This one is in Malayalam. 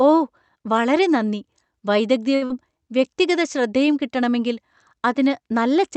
ഓ വളരെ നന്ദി! വൈദഗ്ധ്യവും വ്യക്തിഗത ശ്രദ്ധയും കിട്ടണമെങ്കില്‍ അതിനു നല്ല